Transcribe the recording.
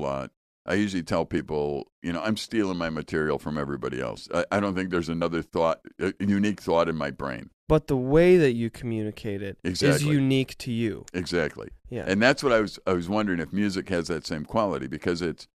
lot, I usually tell people, you know, I'm stealing my material from everybody else. I, I don't think there's another thought, uh, unique thought in my brain. But the way that you communicate it exactly. is unique to you. Exactly. Yeah. And that's what I was, I was wondering if music has that same quality because it's,